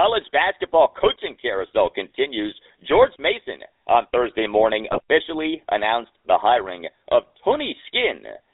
college basketball coaching carousel continues. George Mason on Thursday morning officially announced the hiring of Tony Skinn